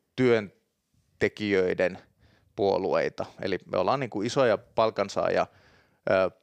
työntekijöiden puolueita. Eli me ollaan niin kuin isoja palkansaaja